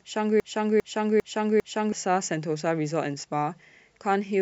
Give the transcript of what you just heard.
Shangri Rasa Sentosa Resort and Spa Cairnhill